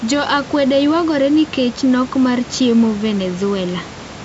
Jo akwede ywagore nikech nok mar chiemo Venezuela